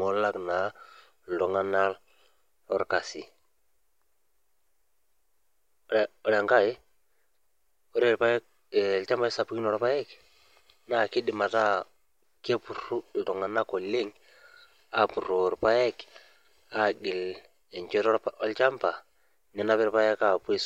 ilak naa ltunganak lorkasi, ore enkae ore rpaek lchambai sapukin lorpaek na keidim ataa kepuri ltunganak oleng apuroo irpaek agil enchoto olchamba nenapi irpaek apuo